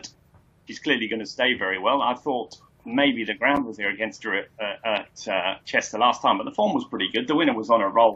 She's clearly going to stay very well. I thought maybe the ground was there against her uh, at, at uh, Chester last time, but the form was pretty good. The winner was on a roll,